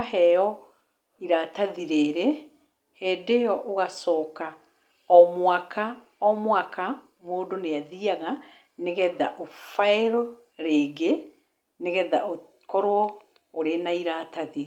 ũkaheo iratathi rĩrĩ, hĩndĩ ĩyo ũgacoka o mwaka o mwaka mũndũ nĩ athiaga nĩgetha ũ file rĩngĩ nĩgetha ũkorwo ũrĩ na iratathi